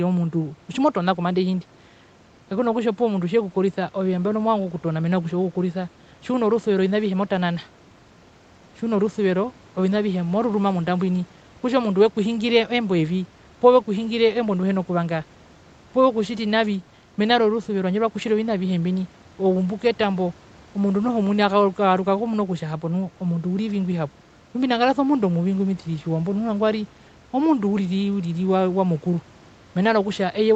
omundu, otjimotona kombandehindi, kakuna kutja opuwo tjekukorisa ove nambano movanga okutona mena rokutja wekukorisa, tjiuna orusuvero ovina avihe motanana. Tjiuna orusuvero, ovina avihe moruruma munda mbwina kutja omundu wekuhingire embo evi poo wekuhungire embo ndiuhina okuvanga, poo wekutjiti navi, mena rorusuvero tjandje rwakutjire ovina avihe mbyo oumbu ketambo omundu noho omuni akayaruka okumuna kutja hapo nu omundu urivi ngwi hapo, nu mbinangarasi omundu omuvi ngwi mitiri tjijombo nu nangwari omundu uriri, uriri wa mukuru. Mena rokutja eye